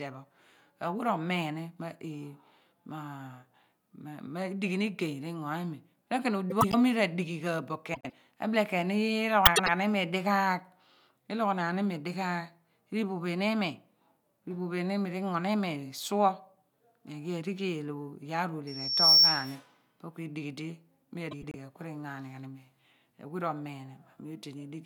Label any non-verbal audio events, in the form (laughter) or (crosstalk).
pho awe ro miini me (hesitation) me dighi igey ringo imi bile khen odighi pho mi ra dighi gha bo khen ebile khen ni riloghonaan ini dighaagh iloghonaan imi dighaagh ri phophe ni mi ri phophe ni mi riingo ni mi sue mi aghi arighel iyar oleba retol ghaani po ku idighi di mi adighi ghan ku ri ghaami ghan imi awe ro miin ghan mo mi odi ni